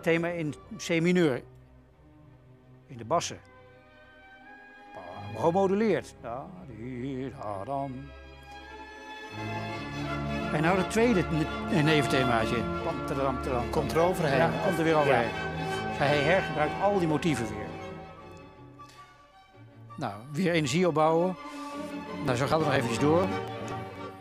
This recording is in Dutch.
thema in C-mineur. In de bassen gemoduleerd. En nou het tweede neventhemaatje. Komt er overheen. komt er weer overheen. Ja. hij hergebruikt al die motieven weer. Nou, weer energie opbouwen. Nou, zo gaat het nog eventjes door.